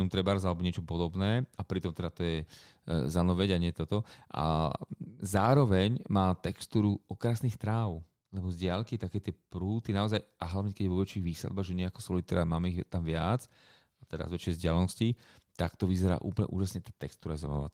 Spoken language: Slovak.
trebárs alebo niečo podobné a pritom teda to je uh, eh, zanoveď a nie toto. A zároveň má textúru okrasných tráv. Lebo z diálky také tie prúty naozaj, a hlavne keď je vo väčších výsadba, že nejako solitera máme ich tam viac, a teraz väčšie vzdialenosti, tak to vyzerá úplne úžasne, tá textúra je zaujímavá